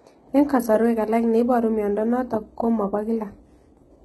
Eng' kasarwek alak neiparu miondo notok ko mapokila